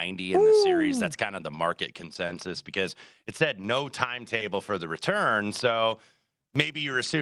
ninety in the series. That's kind of the market consensus because it said no timetable for the return. So maybe you're assuming